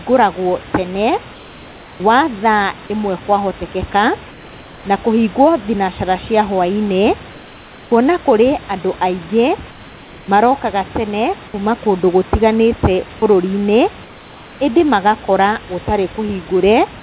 kũhingũragwo tene wa thaa ĩmwe kwahotekeka, na kũhingwo thinacara cia hwa-inĩ, kuona kũrĩ andũ aingĩ marokaga tene kuma kũndũ gũtiganĩte bũrũri-inĩ, ĩndĩ magakora gũtarĩ kũhingũre